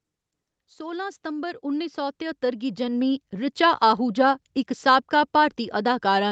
सोलां सितंबर उन्नी सौ तेअत्तर गी जनमीं ऋचा आहूजा इक साबका भारती अदाकारा